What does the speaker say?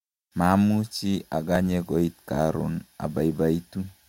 mamuchi akanye koit karon, abaibaitu